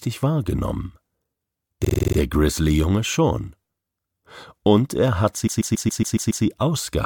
wahrgenommen. Der Grizzly-Junge schon. Und er hat sie